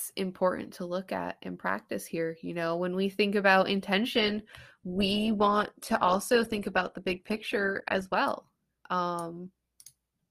important to look at and practice here. You know, when we think about intention, we want to also think about the big picture as well. Um,